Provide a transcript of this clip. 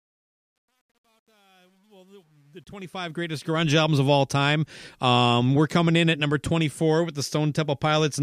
but today we're talking about uh, well the, the, 25 greatest grunge albums of all time. Um, we're coming in at number 24 with the Stone Temple Pilots'